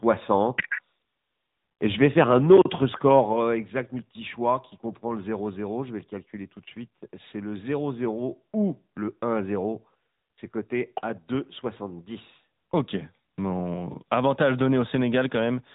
Et je vais faire un autre score euh, exact multi-choix qui comprend le 0-0. Je vais le calculer tout de suite. C'est le 0-0 ou le 1-0. C'est coté à 2,70. Ok. Bon, avantage donné au Sénégal quand même.